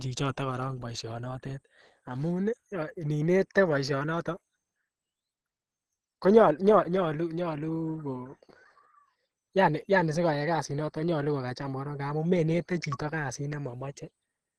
korong chito boisionotet amun ini nete boisionoton ko nyoluu ko yaani si koyay kazii noton konyoluu ko kacham korong, ngamun menete chito kazit ne momoche